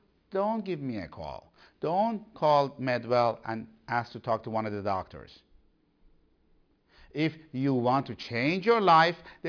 don't give me a call. Don't call Medwell and ask to talk to one of the doctors. If you want to change your life,